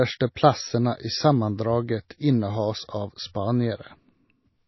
øverste plassene i sammendraget innehas av spaniere.